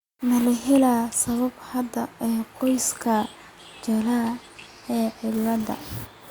Ma la helay sabab hidde ah oo qoyska jaalaha ah cilladda?